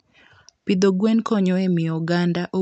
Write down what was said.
Pidho gwen konyo e miyo oganda